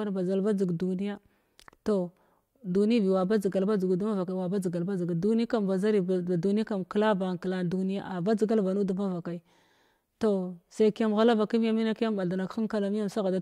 kwan ba dzal badzi duniya toh dunibi wa badzgal ud marakai wa badzgal badzge duni kam kala ban kəlan duniya a badzgal ba nud mavakai toh sai kiya ghəa ba kamyamina kiyam bath na kahenkala miyam sagha da